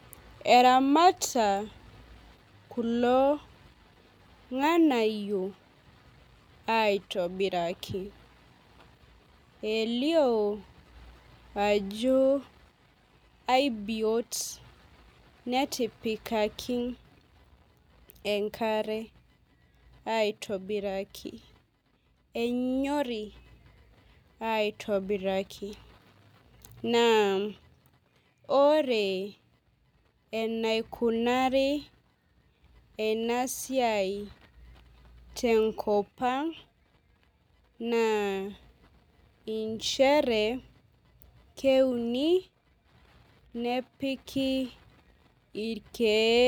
eremata kulo ng'anayio aitobiraki. Elio ajo aibiyot netipkaki enkare aitobit=raki enyorii aitobiraki. Naa ore ainakunari ena siai te nkop ang' naa nchere keuni neoiki irkeek